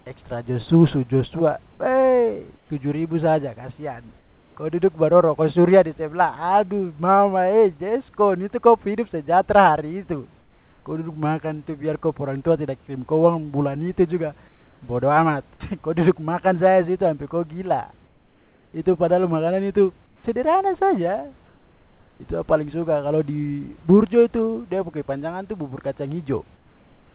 Extra joss susu, josua, beh, tujuh ribu saja kasian. Ko duduk baru roko surya di seblah, aduh mama e yeskon, itu ko pu hidup sejahtra hari itu. Ko duduk makan tu biar ko pu orang tua tidak kirim ko uang bulan itu juga bodo amat ko duduk makan saja situ sampe ko gila. Itu padahal makanan itu sederhana saja itu sa paling suka. Kalo di burjo tu da pu kepanjangan tu bubur kacang ijo.